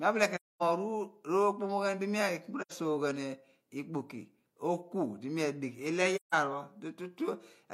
mi abile ken amoogh rookpomoghan di mi aghi r'asoogh ghan ikpoki oku di mi adigh ilo eyaal pho di tutu